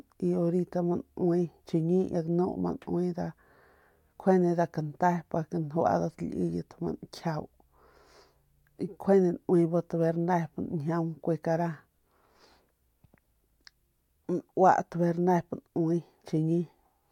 orita ma nui chiñi niña ganu ma nui nkjuande nda kante pa ke njuadat liyet ma nkjiau y kjuande nuibat ver nep ñjiung kue kara nuat ver nep nue chiñi